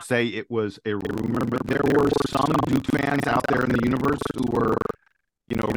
to say it was a rumor, but there were some Duke fans out there in the universe who were, you know, over